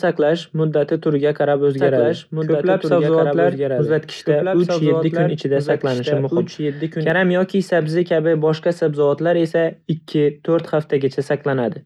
saqlash muddati turiga qarab o'zgaradi. Ko'plab sabzavotlar muzlatgichda uch-yetti kun ichida saqlanishi mumkin. Karam yoki sabzi kabi boshqa sabzavotlar esa ikki-to'rt haftagacha saqlanadi.